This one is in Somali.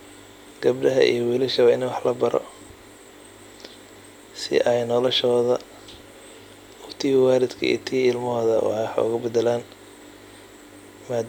gebdhaha iyo wiilashaba in wax labaro si ay noolashooda, tii waalidka iyo tii ilmahooda wax ugu bedelaan